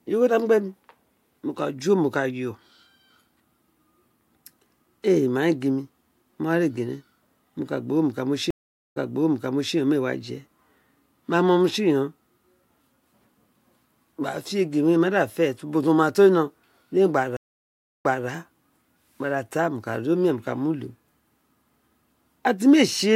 eyi uruen te a me ghi emo mo ka yọ ēē ma gin egin me ma re, gba ra gba mi ogho we tsi ọo gba fe egin ni ubo brmo to ni yen din emi gba ra ma ka da ta gba da lo gba da mu fu kra ti mi ee tse